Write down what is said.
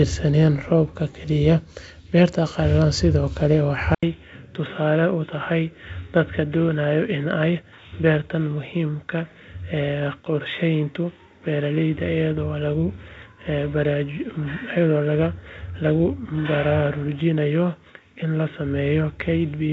tiirsanaan roobka keliya beerta qalalan sidoo kale waxay tusaale u tahay dadka doonaya in ay bartaan muhiimada qorshaynta beeraleyda iyadoo lagu baraarujinayo in la sameeyo keyd biyo